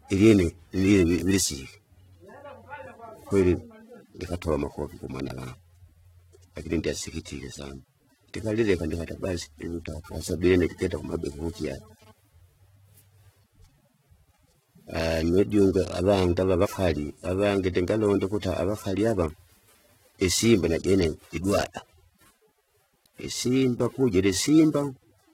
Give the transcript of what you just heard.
ilyene lilile vilisike, kwakweli ndikatova amakofi kumwana vangu. Lakini ndyasikitike sana, ndikalileka ndikata basi najutaka, kwasabu ilyene liketa kumabeki kukyanya. nujunge avangi ava vakalie avangi ndingalonda ukuta avakailo ava, isimba najene ndidwada, isimba pujiri simba!